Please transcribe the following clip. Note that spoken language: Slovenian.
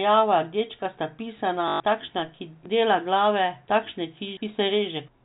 rjava, rdečkasta, pisana, takšna, ki dela glave, takšna, ki se reže.